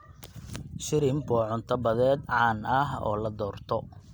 Shrimp waa cunto badeed caan ah oo la doorto.